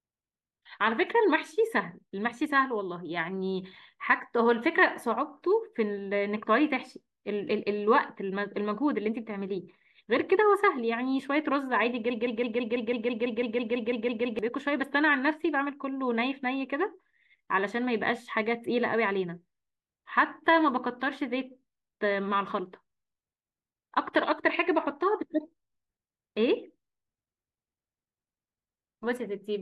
على فكره المحشي سهل المحشي سهل والله يعني حاجته هو الفكره صعوبته في ال- انك تقعدي تحشي ال ال الوقت الم- المجهود اللي انت بتعمليه غير كده هو سهل يعني شويه رز عادي جدا بيتسبكوا شويه بس انا عن نفسي بعمل كله ني في ني كده علشان ما يبقاش حاجه تقيله قوي علينا حتى ما بكترش زيت آه، مع الخلطه اكتر اكتر حاجه بحطها بتكون ايه بصي يا ستي